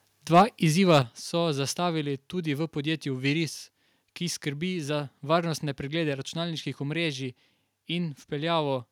Dva izziva so zastavili tudi v podjetju Viris, ki skrbi za varnostne preglede računalniških omrežij in vpeljavo